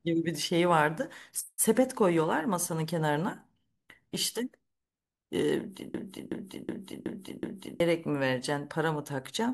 gibi bir şeyi vardı. Sepet koyuyorlar masanın kenarına. İşte e, çeyrek mi vereceksin, para mı takacaksın?